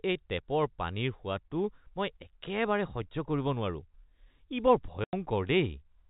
এই টেপৰ পানীৰ সোৱাদটো মই একেবাৰে সহ্য কৰিব নোৱাৰোঁ, ই বৰ ভয়ংকৰ দেই।